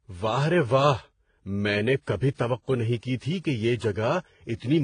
واہ رے واہ! میں نے کبھی توقع نہیں کی تھی کہ یہ جگہ اتنی